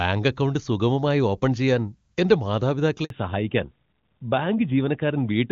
bank account സുഗമമായി open ചെയ്യാൻ എന്റെ മാതാപിതാക്കളെ സഹായിക്കാൻ ബാങ്ക് ജീവനക്കാരൻ